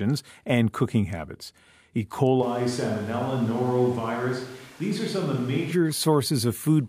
and cooking habits. E. coli, salmonella, norovirus. These are some of the major sources of food